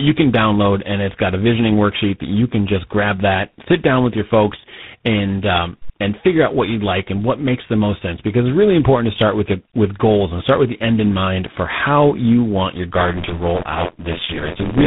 you can download and it's got a visioning worksheet that you can just grab that sit down with your folks and um, and figure out what you'd like and what makes the most sense because it's really important to start with your, with goals and start with the end in mind for how you want your garden to roll out this year. It's a really